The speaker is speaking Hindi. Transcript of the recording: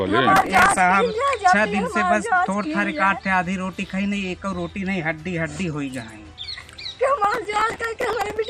वाले साहब छह दिन से बस थोड़ थारे काटते आधी रोटी खाई नहीं एक रोटी नहीं हड्डी हड्डी हो जाए